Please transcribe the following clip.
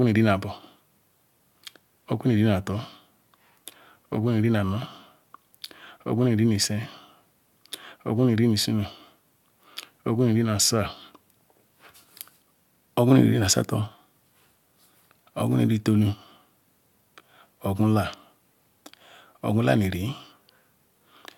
ogu-ni-iri-na-abo, ogu-ni- iri-nato, ogu-niri-na- anor, ogu- niri-ni-ise, ogu-niri-ni- isuru, ogu-niri-na-asah, ogu-niri-na-asator ogu-niri-ni-itolu, ogu-la, ogu-la-niri